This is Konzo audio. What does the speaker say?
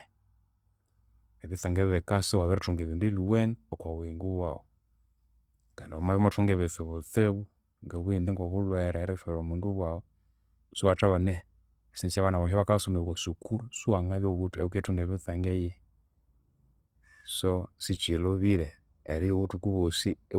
ebitsange bikasa iwabirithunga ebindu ebiwene okwabuyingo. Kandi wamabya iwamathunga ngebitsitsibu, ngabughe indi ngobulhwere, eriferwa omundu waghu, siwathabana esyasente esyabana baghu bakayasomera okwasuru, siwangabya ighukethunga ebitsange eyihi. So, sikyilhobire eribya obuthuku byosi